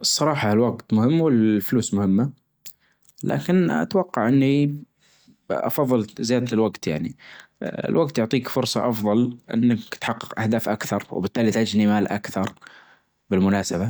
الصراحة الوجت مهم والفلوس مهمة. لكن اتوقع اني بفضل زيادة الوقت يعني. الوجت يعطيك فرصة افظل انك تحقق اهداف اكثر وبالتالي تجني مال اكثر بالمناسبة